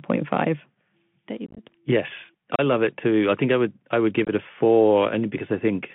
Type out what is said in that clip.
point five. David. Yes, I love it too. I think I would I would give it a four, only because I think